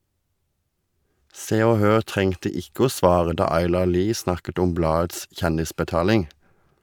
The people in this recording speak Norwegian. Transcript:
Se og Hør trengte ikke å svare da Aylar Lie snakket om bladets kjendisbetaling.